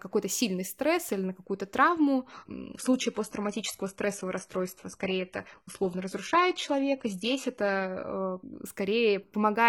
какой-то сильный стресс или на какую-то травму. В случае посттравматического стрессового расстройства скорее это условно разрушает человека, здесь это э, скорее помогает